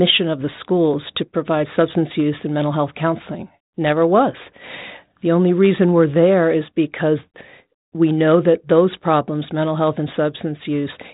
mission of the schools to provide substance use and mental health counseling. Never was. The only reason we're there is because we know that those problems, mental health and substance use,